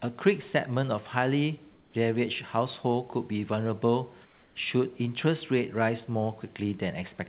a segment of highly leveraged household could be vulnerable should interest rate rise more quickly than expected